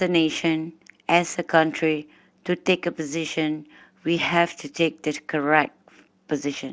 a nation as a country to take a position we have to take the correct position